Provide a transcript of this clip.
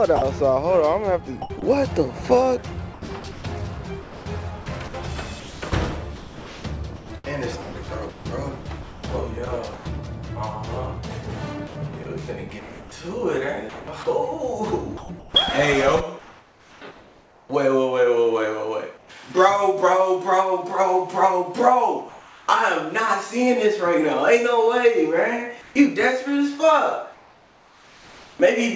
outside. Hold on, I'm gonna have to. What the fuck? And this nigga broke, bro. Oh, yeah. Uh huh. Yo, we going get into it, ain't it? Oh. Hey, yo. Wait, wait, wait, wait, wait, wait, wait. Bro, bro, bro, bro, bro, bro. I am not seeing this right now. Ain't no way, man. You desperate as fuck. Maybe if